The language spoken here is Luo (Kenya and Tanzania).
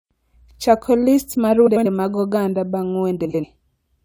chako list mar wende mag oganda bang' wende ni